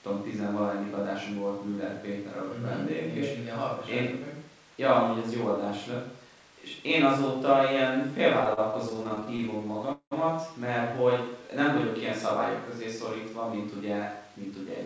tudom, tizenvalanyadik adásunkban volt Müller Péter a mm-hmm. vendégünk. Igen, és igen, hallgassátok én, meg. Ja, amúgy ez jó adás lett. És én azóta ilyen félvállalkozónak hívom magamat, mert hogy nem vagyok ilyen szabályok közé szorítva, mint ugye mint ugye egy